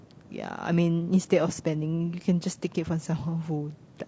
ya I mean instead of spending you can just take it from someone who like